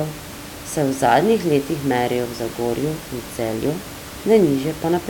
se v zadnjih letih merijo v Zagorju in Celju, najnižje pa na